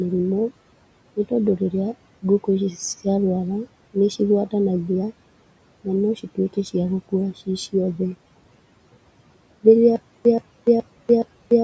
mĩrimũ, nĩ tondũ rĩrĩa ngũkũ ici ciarwara nĩcigwatanagia na no cituĩke cia gũkua ciciothe. Rĩrĩa